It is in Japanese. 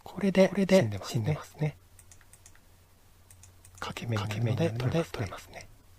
これで死んでますね欠け目になるので取れますね